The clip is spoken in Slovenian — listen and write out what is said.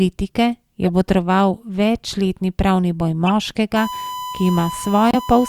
kritike, je botroval večletni pravni boj moškega, ki ima s svojo